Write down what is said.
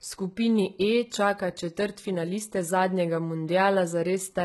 V skupini E čaka četrtfinaliste zadnjega mundiala zares